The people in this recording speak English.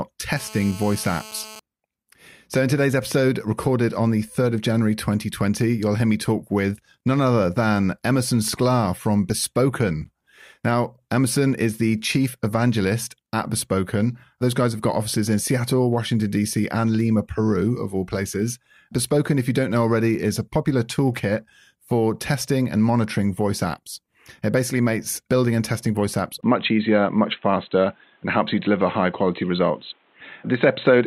testing voice apps. So, in today's episode, recorded on the 3rd of January 2020, you'll hear me talk with none other than Emerson Sklar from Bespoken. Now, Emerson is the chief evangelist at Bespoken. Those guys have got offices in Seattle, Washington, D.C., and Lima, Peru, of all places. Bespoken, if you don't know already, is a popular toolkit for testing and monitoring voice apps. It basically makes building and testing voice apps much easier, much faster, and helps you deliver high quality results. This episode